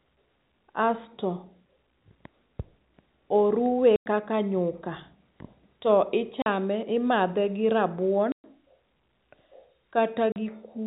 asto oruwe kaka nyuka to imadhe gi rabuonkata gi